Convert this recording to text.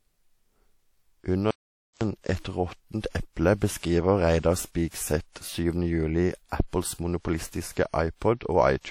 Under "Et råttent eple" beskriver Reidar Spigseth 7. juli Apples monopolistiske iPod- og